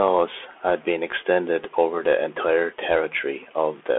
laws had been extended over the entire territory of the